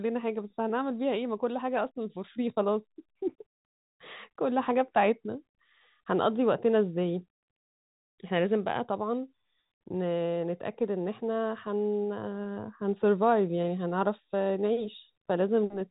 لنا حاجة بس هنعمل بيها ايه ما كل حاجة اصلا فور فري خلاص كل حاجة بتاعتنا هنقضي وقتنا ازاي احنا لازم بقى طبعا ن- نتأكد إن إحنا هن هنسرفايف يعني هنعرف نعيش فلازم